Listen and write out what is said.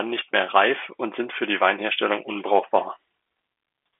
nicht mehr reif und sind für die Weinherstellung unbrauchbar.